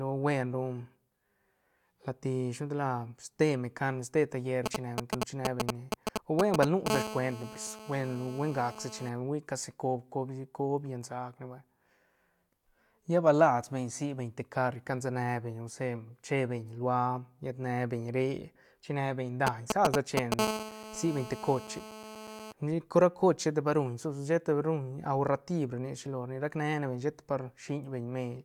buen ru lat ni shilo gan tal la ste mecanico ste taller chine beñ ne que lo chine beñ ne o buen bal nu sa scuent pues buen ru buen gac sa chine beñ hui casi coob- coob hi coob llan sac ne vay lla bal las beñ si beñ te car cain sa ne beñ ose che beñ lua llet ne beñ re chi ne beñ daiñ sal sa che ne si beñ te coche ra coch sheta pa ruñ sos sheta ruñ ahorra tib nic shi lo rni beñ rac ne- ne beñ sheta par rshiñ beñ meil.